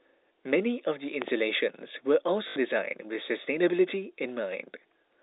many of the installations were also designed with sustainability in mind